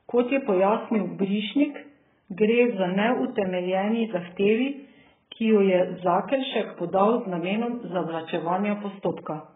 Kot je pojasnil Brišnik, gre za neutemeljeni zahtevi, ki ju je Zakelšek podal z namenom zavlačevanja postopka.